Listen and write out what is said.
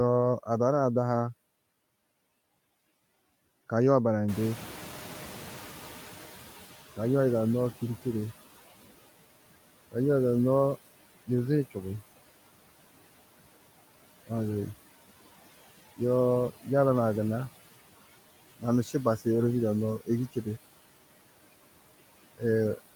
Yoo ada nuã daha-ã kayuã barayindi, kayuã yidadunnoó kîri čidi, kayuã yidadunnoó yizi-ĩ čubi, mazu njîn, yoo yala nuã gunna mannu ši basi ôrozi yidadunnoó, êgi čidi,